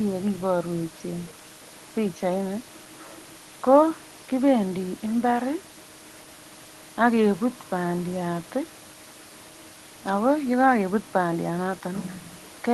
kokiborwech en pichaini ko kopendii imbari ak kebut pandiat tii ako yekokebut pandiat noton